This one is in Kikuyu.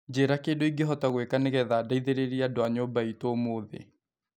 njĩira kindũ ĩngĩhota gũika ni ngetha ndeĩthereria andũ a nyũmba ĩtu ũmũthi